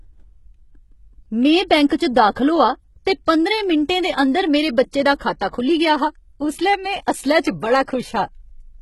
में बैंक च दाखल होआ ते पंदरें मिंटें दे अंदर मेरे बच्चे दा खाता खु'ल्ली गेआ हा। उसलै में असलै च बड़ा खुश हा।